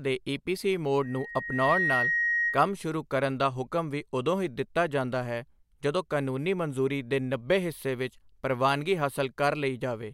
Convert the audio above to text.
ਦੇ EPC mode ਨੂੰ ਅਪਣਆਉਣ ਨਾਲ, ਕੰਮ ਸ਼ੁਰੂ ਕਰਨ ਦਾ ਹੁਕਮ ਵੀ ਉਦੋਂ ਹੀ ਦਿੱਤਾ ਜਾਂਦਾ ਹੈ, ਜਦੋਂ ਕਾਨੂੰਨੀ ਮਨਜ਼ੂਰੀ ਦੇ ਨੱਬੇ ਹਿੱਸੇ ਵਿੱਚ ਪ੍ਰਵਾਨਗੀ ਹਾਸਲ ਕਰ ਲਈ ਜਾਵੇ।